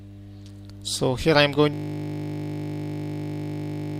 so here I am going